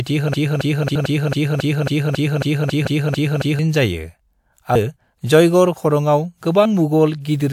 होनाय आंगोसिन जायो, आरो जयगढ़ खरंआव गोबां मुगल गिदिर